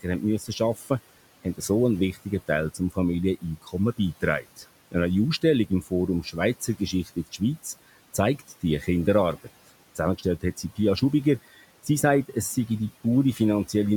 arbeiten mussten, haben so einen wichtigen Teil zum Familieneinkommen beigetragen. Eine Ausstellung im Forum Schweizer Geschichte in der Schweiz zeigt die Kinderarbeit. Zusammengestellt hat sie Pia Schubiger. Sie sagt, es sei die pure finanzielle